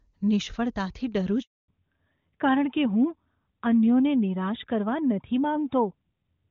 નિષ્ફળતાથી ડરું કારણ કે હું અન્યોને નિરાશ કરવા નથી માંગતો.